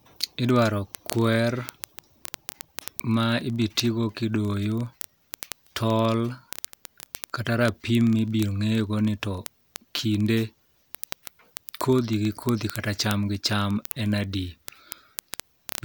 Idwaro kwer ma ibitigo kidoyo, tol kata rapim mibiro ng'ego ni to kinde kodhi gi kodhi kata cham gi cham en adi.